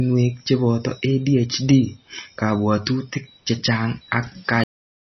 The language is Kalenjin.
uinwek cheboto adhd, kabwatutik chechang ak kayweishet.